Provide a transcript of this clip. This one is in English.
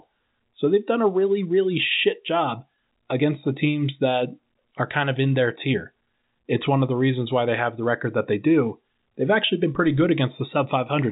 So they've done a really, really shit job against the teams that are kind of in their tier. It's one of the reasons why they have the record that they do. They've actually been pretty good against the sub 500